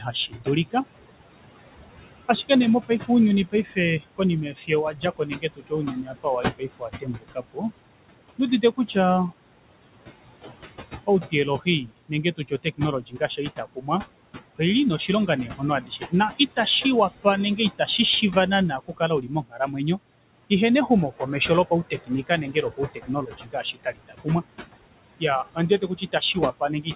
hashidulika, ashike nee mopaife ounyuni konima yefiya owadjako nenge tutye ounyuni apawali owatembukapo onduudite kutya outeyoloxi nenge tutye outekinology ngaashi hashi takumwa oili ina oshilongo neenghono adishe na itashiwapa nenge ita shishiiva naana oku kala uli monghalamwenyo ihena exumokomesho lopautekinika nenge lopautekinology ngaashi ngaashi tali takumwa. Iyaa ondiwete kutya ita shiwapa nenge ita